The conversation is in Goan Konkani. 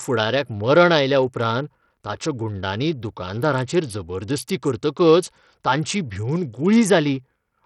फुडाऱ्याक मरण आयल्याउपरांत ताच्या गुंडांनी दुकानदारांचेर जबरदस्ती करतकच तांची भिवन गुळी जाली